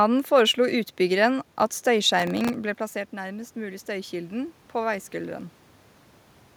planen foreslo utbyggeren at støyskjerming ble plassert nærmest mulig støykilden, på veiskulderen.